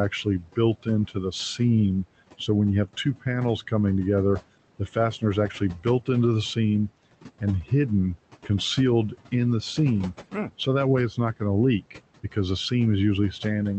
actually built into the seam so when you have two panels coming together the fastener is actually built into the seam and hidden concealed in the seam hmm. so that way it's not going to leak because the seam is usually standing